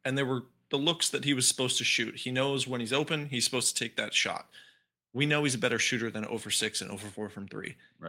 And they were the looks that he was supposed to shoot. He knows when he's open, he's supposed to take that shot. We know he's a better shooter than over six and over four from three. Right.